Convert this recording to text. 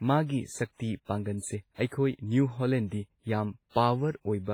ꯃꯥꯒꯤ ꯁꯛꯇꯤ ꯄꯥꯡꯒꯟꯁꯦ ꯑꯩꯈꯣꯏ ꯅ꯭ꯌꯨ ꯍꯣꯂꯦꯟꯗꯗꯤ ꯌꯥꯝ ꯄꯥꯋꯔ ꯑꯣꯏꯕ